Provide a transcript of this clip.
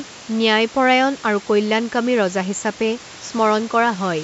ন্যায়পৰায়ণ আৰু কল্যাণকামী ৰজা হিচাপে স্মৰণ কৰা হয়।